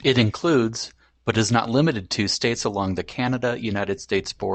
It includes, but is not limited to, states along the Canada-United States